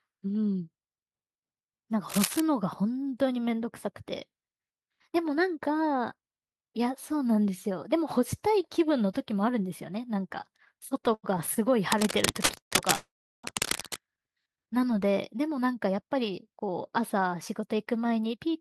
うん。なんか干すのが本当にめんどくさくて。でもなんか、いや、そうなんですよ。でも干したい気分の時もあるんですよね。なんか、外がすごい晴れてる時とか。なので、でもなんかやっぱり、こう、朝仕事行く前にピッ